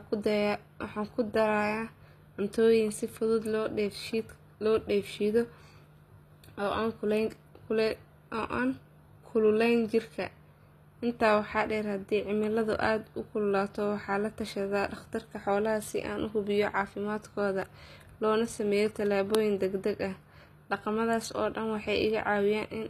waxaan ku darayaa cuntooyin si fudud loo dheefshiido oo aan kululayn jirka. Intaa waxaa dheer haddii cimiladu aad u kululaato waxaan la tashadaa dhakhtar xoolaad si aan u hubiyo caafimaadkooda loona sameeyo tallaabooyin degdeg ah. Dhaqamadaas oo dhan waxay iga caawiyaan in